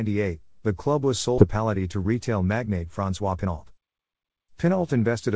the club was sold municipality to retail magnate Francois Pinault. Pinault invested